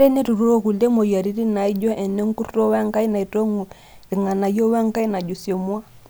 nituroo kulie moyiaritin naaijio ene nkurto wenkae naitong'u irng'anayio wenkae najus emwua.